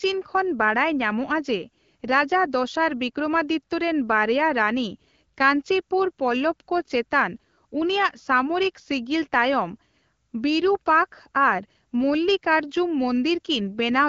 ᱠᱷᱚᱱ ᱵᱟᱰᱟᱭ ᱧᱟᱢᱚᱜᱼ ᱟ ᱡᱮ, ᱨᱟᱡᱟ ᱫᱚᱥᱟᱨ ᱵᱨᱤᱠᱚᱢᱟᱫᱤᱛᱛᱚ ᱨᱮᱱ ᱵᱟᱨᱭᱟ ᱨᱟᱹᱱᱤ ᱠᱟᱧᱪᱤᱯᱩᱨ ᱯᱚᱞᱞᱚᱵ ᱠᱚ ᱪᱮᱛᱟᱱ ᱩᱱᱤᱭᱟᱜ ᱥᱟᱢᱚᱨᱤᱠ ᱥᱤᱜᱤᱞ ᱛᱟᱭᱚᱢ ᱵᱤᱨᱩᱯᱟᱠᱷᱚ ᱟᱨ ᱢᱚᱞᱞᱤᱠᱟᱨᱡᱩᱢ ᱢᱚᱱᱫᱤᱨ ᱠᱤᱱ ᱵᱮᱱᱟᱣ